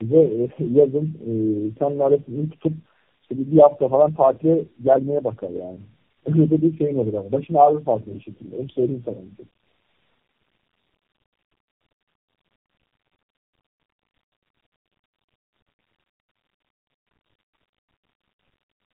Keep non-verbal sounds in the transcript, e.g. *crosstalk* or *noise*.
de e, *laughs* yazın e, seninle arasını iyi tutup işte bir, bir hafta falan tatile gelmeye bakar yani. Öyle de bir şeyin olur ama. Başın ağrır fazla bir şekilde. Onu söyleyeyim sana önce.